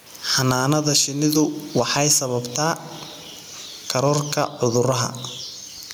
Xannaanada shinnidu waxay sababtaa kororka cudurada.